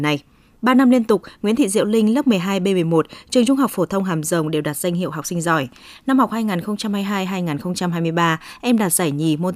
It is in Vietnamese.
này. 3 năm liên tục, Nguyễn Thị Diệu Linh lớp 12B11, trường Trung học phổ thông Hàm Rồng đều đạt danh hiệu học sinh giỏi. Năm học 2022-2023, em đạt giải nhì môn